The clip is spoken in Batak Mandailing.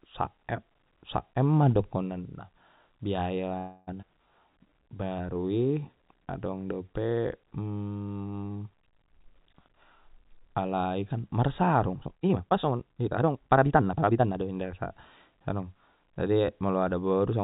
Sa em ma dokonanna biaya na baru i adong dope alai kan marsarung pas songon hita adong parabitanna parabitanna do inda sa aha do molo adaboru